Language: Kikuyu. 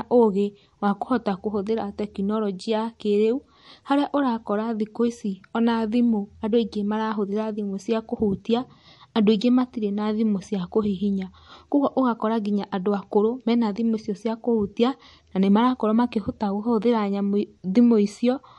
ũgĩ wa kũhota kũhũthĩra tekinoronjĩ ya kĩrĩu harĩa ũrakora thikũ ici ona thimũ andũ aingi marahũthĩra thimũ cia kũhũtia andũ aingĩ matirĩ thimũ cia kũhihinya kwoguo ũgakora nginya andũ akũrũ mena thimu icio cia kũhutia na nĩmarakorwa makĩhota kũhũthĩra thimũ icio